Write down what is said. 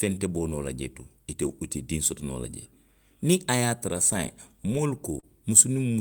te bo noo la jee to. Ite diŋ soto noo la. jee. Niŋ a ye a tara saayiŋ, moolu ko musu niŋ